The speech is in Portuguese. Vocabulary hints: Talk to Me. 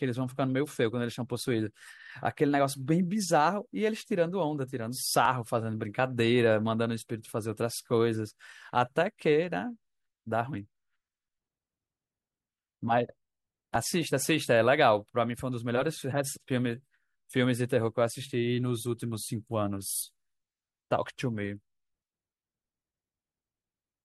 eles vão ficando meio feio quando eles estão possuídos. Aquele negócio bem bizarro e eles tirando onda, tirando sarro, fazendo brincadeira, mandando o espírito fazer outras coisas. Até que, né, dá ruim. Mas assista, assista, é legal. Pra mim foi um dos melhores filmes, filmes de terror que eu assisti nos últimos cinco anos. Talk to me.